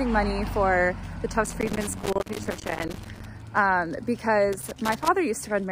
money for the Tufts Friedman School of Nutrition um, because my father used to run